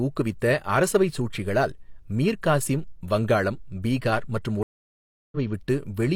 ஊக்குவித்த அரசவைச் சூழ்ச்சிகளால் மீர் காசிம் வங்காளம், பீகார் மற்றும் விட்டு